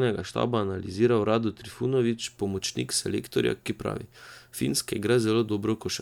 štaba analiziral Rado Trifunović, pomočnik selektorja, ki pravi: "Finska igra zelo dobro